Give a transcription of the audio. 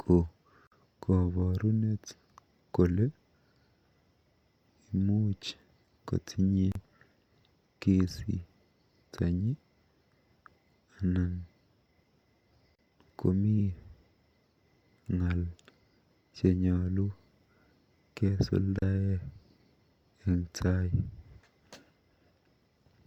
ko koborunet kole imuch kotinye kesi taanyi anan imuch anan komi ng'al che koyoche kesuldae eng tai.